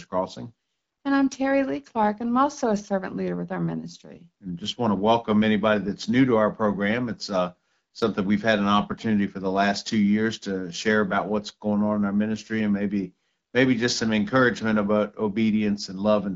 Crossing. And I'm Terri Lee Clark, and I'm also a servant leader with our ministry. And just want to welcome anybody that's new to our program. It's uh, something we've had an opportunity for the last two years to share about what's going on in our ministry and maybe maybe just some encouragement about obedience and love and